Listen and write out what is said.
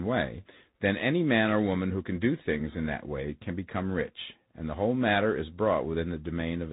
way, then any man or woman who can do things in that way can become rich, and the whole matter is brought within the domain of